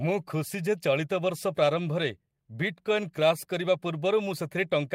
ମୁଁ ଖୁସି ଯେ ଚଳିତ ବର୍ଷ ପ୍ରାରମ୍ଭରେ ବିଟ୍ କଏନ୍ କ୍ରାଶ୍ କରିବା ପୂର୍ବରୁ ମୁଁ ସେଥିରେ ଟଙ୍କା